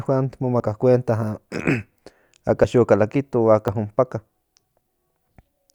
yehuan ti mo maka kuenta aka yo kalakito o aka ompaka